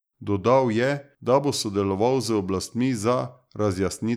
Dodal je, da bo sodeloval z oblastmi za razjasnitev